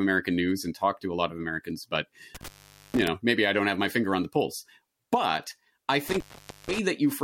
American news and talk to a lot of Americans, but know, maybe I don't have my finger on the pulse. But I think that you frame